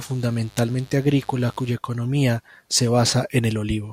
fundamentalmente agrícola cuya economía se basa en el olivo.